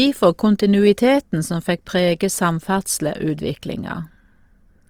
difor kontinuiteten som fekk prege samferdsleutviklinga.